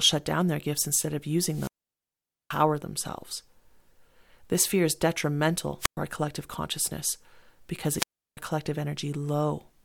shut down their gifts instead of using empower themselves. This fear is detrimental our collective consciousness because collective energy low